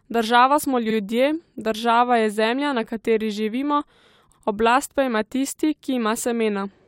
Država smo ljudje, država je zemlja, na kateri živimo, oblast pa ima tisti, ki ima semena.